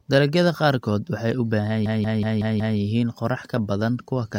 Dalagyada qaarkood waxay u baahan yihiin qorrax ka badan kuwa